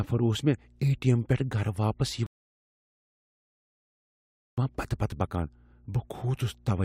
نفر اوس مے اے ٹی ایم پیٹھٕ گرٕ واپس یوان پتہ پتہ پکان ۔ بہٕ كھوژُس توَے